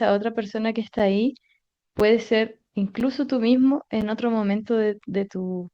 otra persona que está ahí Puedes ser incluso tú mismo en otro momento de, de tu,